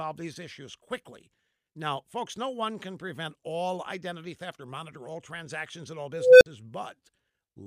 these issues quickly. Now, folks, no one can prevent all identity theft or monitor all transactions in all businesses, but